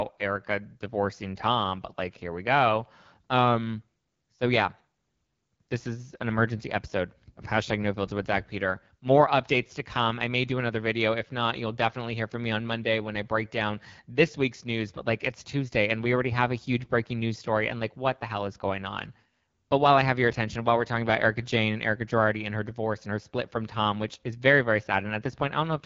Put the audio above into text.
Erika divorcing Tom, but like, here we go. Um, so, yeah, this is an emergency episode of hashtag no filter with Zach Peter. More updates to come. I may do another video. If not, you'll definitely hear from me on Monday when I break down this week's news. But like it's Tuesday and we already have a huge breaking news story and like what the hell is going on? But while I have your attention, while we're talking about Erika Jayne and Erika Girardi and her divorce and her split from Tom, which is very, very sad. And at this point, I don't know if